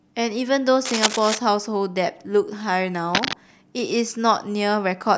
and even though Singapore's household debt look high now it is not near record